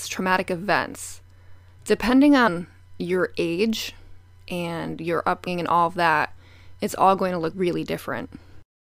traumatic events, depending on your age and your upbringing and all of that, it's all going to look really different.